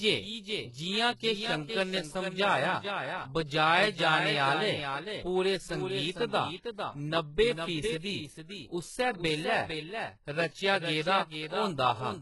की जे, जिʼयां के शंकर ने समझाया, बजाए जाने आह्‌‌‌ले पूरे संगीत दा नब्बै फीसदी उस्सै बेल्लै रचेआ गेदा होंदा हा।